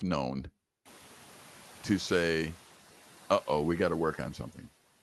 known to say, "Uh oh, we got to work on something,"